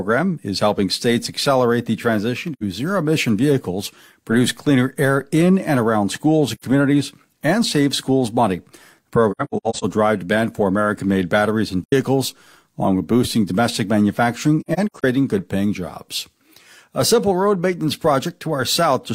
Program is helping states accelerate the transition to zero emission vehicles, produce cleaner air in and around schools and communities, and save schools money. The program will also drive demand for American made batteries and vehicles, along with boosting domestic manufacturing and creating good paying jobs. A simple road maintenance project to our south, just